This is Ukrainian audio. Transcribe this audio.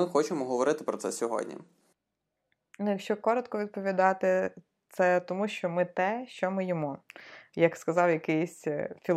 хочемо говорити про це сьогодні? Ну, якщо коротко відповідати, це тому, що ми те, що ми їмо, як сказав якийсь е,